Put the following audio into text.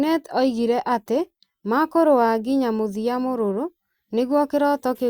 Junet oigire atĩ makũrũa nginya mũthia mũrũrũ nĩguo kĩroto kĩu